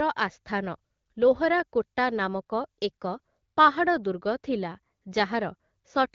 ଆସ୍ଥାନ ଲୋହରାକୋଟ୍ଟା ନାମକ ଏକ ପାହାଡ଼ ଦୁର୍ଗ ଥିଲା, ଯାହାର ସଠିକ୍